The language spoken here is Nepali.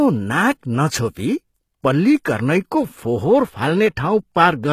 नाक नछोपी पल्लीकरनईको फोहोर फाल्ने ठाउँ पार